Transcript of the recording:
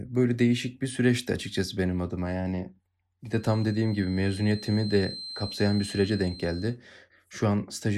böyle değişik bir süreçti açıkçası benim adıma yani. Bir de tam dediğim gibi mezuniyetimi de kapsayan bir sürece denk geldi. Şu an stajımı